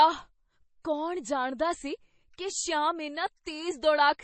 ਵਾਹ! ਕੌਣ ਜਾਣਦਾ ਸੀ ਕੀ ਸ਼ਾਮ ਇੰਨਾ ਤੇਜ਼ ਦੌੜਾਕ